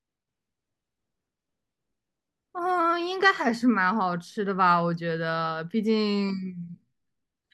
嗯，应该还是蛮好吃的吧？我觉得，毕竟